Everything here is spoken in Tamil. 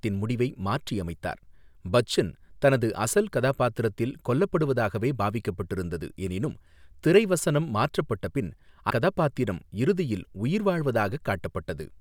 முடிவை மாற்றியமைத்தார் பச்சன் தனது அசல் கதாபாத்திரத்தில் கொல்லப்படுவதாகவே பாவிக்கப்பட்டிருந்தது எனினும் திரைவசனம் மாற்றப்பட்ட பின் கதாபாத்திரம் இறுதியில் உயிர்வாழ்வதாகக் காட்டப்பட்டது.